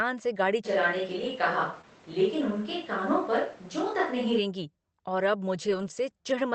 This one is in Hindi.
से गाड़ी चलाने के लिए कहा, लेकिन उनके कानों पर जूं तक नहीं रेंगी और अब मुझे उनसे चिढ़